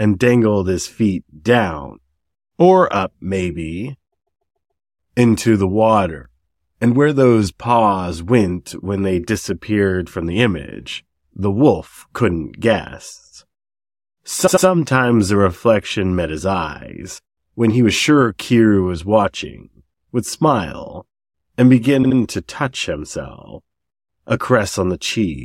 and dangled his feet down, or up maybe, into the water, and where those paws went when they disappeared from the image, the wolf couldn't guess. Sometimes the reflection met his eyes, when he was sure Kiuru was watching, would smile and begin to touch himself. A caress on the cheek,